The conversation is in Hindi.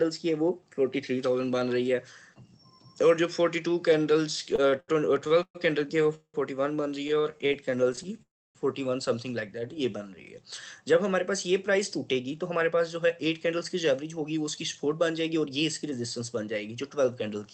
कैंडल्स की है वो फोर्टी थ्री थाउजेंड बन रही है और जो 42 कैंडल्स ट्वेल्व कैंडल की है वो 41 बन रही है और एट कैंडल्स की 41 समथिंग लाइक दैट ये बन रही है जब हमारे पास ये प्राइस टूटेगी तो हमारे पास जो है एट कैंडल्स की जो एवरेज होगी वो उसकी सपोर्ट बन जाएगी और ये इसकी रेजिस्टेंस बन जाएगी जो ट्वेल्व कैंडल